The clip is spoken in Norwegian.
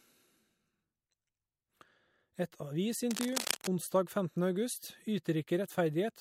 Et avisintervju (onsdag 15. august) yter ikke rettferdighet